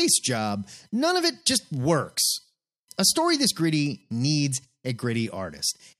paste job. None of it just works. A story this gritty needs a gritty artist,